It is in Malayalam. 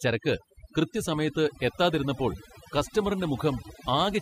ചരക്ക് കൃത്യസമയത്ത് എത്താതിരുന്നപ്പോൾ കസ്റ്റമറിന്റെ മുഖം ആകെ